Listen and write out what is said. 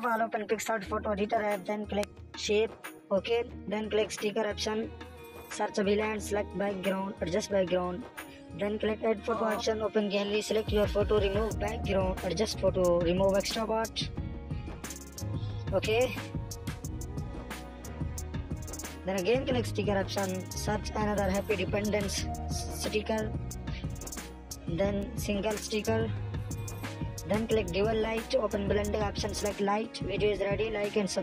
all, open PicsArt photo editor app, then click shape okay then click sticker option search below and select background adjust background then click add photo ah. option open gallery select your photo remove background adjust photo remove extra part okay then again click sticker option search another happy dependence sticker then single sticker then click give a like to open blender option select like. Video is ready, like and